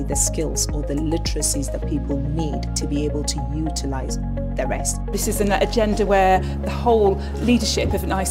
the skills or the literacies that people need to be able to utilize the rest. This is an agenda where the whole leadership of an